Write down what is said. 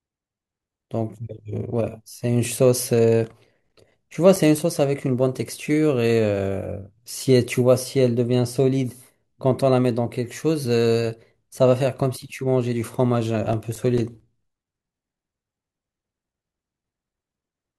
Donc euh, ouais, c'est une sauce. euh, Tu vois, c'est une sauce avec une bonne texture et euh, si elle- tu vois si elle devient solide quand on la met dans quelque chose, euh, ça va faire comme si tu mangeais du fromage un peu solide.